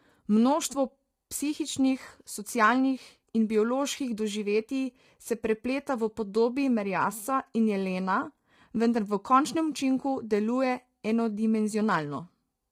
Mnoštvo psihičnih, socialnih in bioloških doživetij se prepleta v podobi merjasca in jelena, vendar v končnem učinku deluje enodimenzionalno.